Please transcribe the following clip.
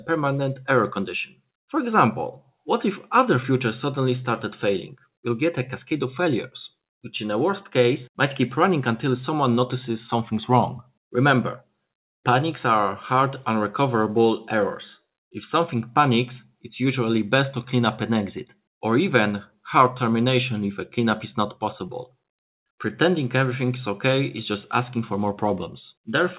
permanent error condition. For example, what if other features suddenly started failing? You'll get a cascade of failures, which in a worst case might keep running until someone notices something's wrong. Remember, panics are hard unrecoverable errors. If something panics, it's usually best to clean up and exit, or even hard termination if a cleanup is not possible. Pretending everything is okay is just asking for more problems. Therefore,